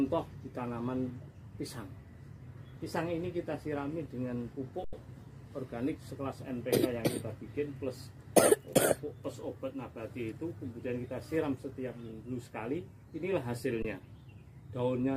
contoh di tanaman pisang Pisang ini kita sirami dengan pupuk organik sekelas NPK yang kita bikin plus pes obat nabati itu kemudian kita siram setiap minggu sekali inilah hasilnya daunnya